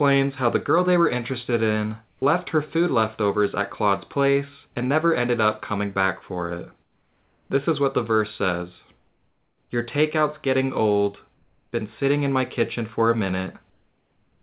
explains how the girl they were interested in left her food leftovers at Claud's place, and never ended up coming back for it. This is what the verse says Your takeout's getting old, been sitting in my kitchen for a minute,